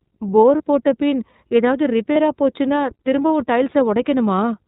போர் போட்டபின், எதாவது ரிப்பேரா போச்சுன்னா, திரும்பவும் டைல்ஸ்ஸ ஒடைக்கணுமா...